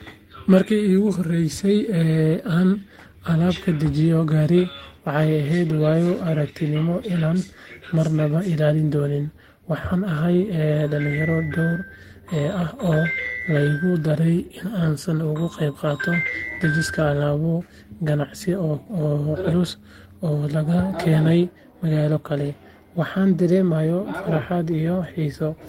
Marki iguhoreysey een alab kadajiyo gari waxay ehed aragtimo ama ilalin dowladed, waxan ahay dalinyaro ee ah laigudaray in an saan ogugeb qatoo dajiska alabu ganacsi oo lagakenay magalada kale waxan daremaye farhat iyo hisoo,